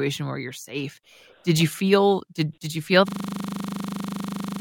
situation where you're safe. Did you feel did did you feel